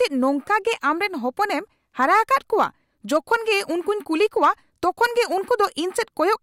ᱪᱮᱫ ᱱᱚᱝᱠᱟᱜᱮ ᱟᱢᱨᱮᱱ ᱦᱚᱯᱚᱱᱮᱢ ᱦᱟᱨᱟᱣᱟᱠᱟᱫ ᱠᱚᱣᱟ ? ᱡᱚᱠᱷᱚᱱ ᱜᱮ ᱩᱝᱠᱩᱧ ᱠᱩᱞᱤ ᱠᱚᱣᱟ ᱛᱚᱠᱷᱚᱱ ᱜᱮ ᱩᱝᱠᱩ ᱫᱚ ᱤᱧ ᱥᱮᱡ ᱠᱚᱭᱚᱜ